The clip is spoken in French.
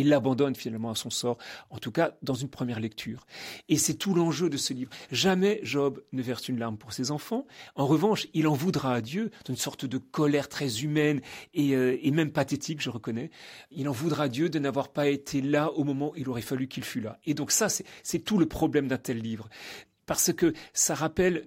il l'abandonne finalement à son sort, en tout cas dans une première lecture. Et c'est tout l'enjeu de ce livre. Jamais Job ne verse une larme pour ses enfants. En revanche, il en voudra à Dieu d'une sorte de colère très humaine et, euh, et même pathétique, je reconnais. Il en voudra à Dieu de n'avoir pas été là au moment où il aurait fallu qu'il fût là. Et donc ça, c'est tout le problème d'un tel livre parce que ça rappelle